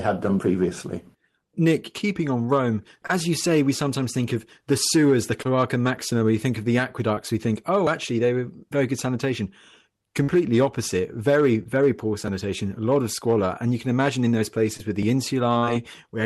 had done previously. Nick, keeping on Rome, as you say, we sometimes think of the sewers, the Cloaca Maxima, we think of the aqueducts, we think, oh, actually, they were very good sanitation. Completely opposite, very, very poor sanitation, a lot of squalor. And you can imagine in those places with the insulae, where